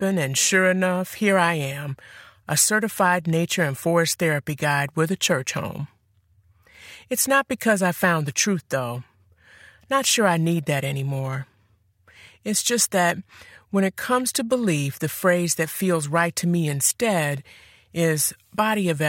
and sure enough, here I am, a certified nature and forest therapy guide with a church home. It's not because I found the truth, though. Not sure I need that anymore. It's just that when it comes to belief, the phrase that feels right to me instead is body of